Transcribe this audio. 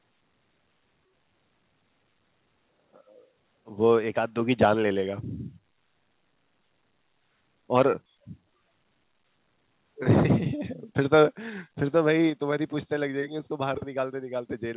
वो एक आध दो की जान ले लेगा और फिर तो फिर तो भाई तुम्हारी पूछते लग जाएंगे उसको बाहर निकालते निकालते जेल